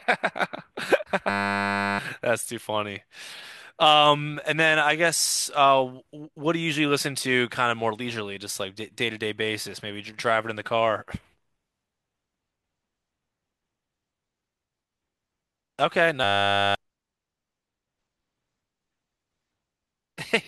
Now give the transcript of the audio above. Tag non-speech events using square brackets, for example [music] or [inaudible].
Yeah. [laughs] That's too funny. Um, and then I guess uh, w- what do you usually listen to, kind of more leisurely, just like d day-to-day basis? Maybe dr- driving in the car. [laughs] Okay, [laughs]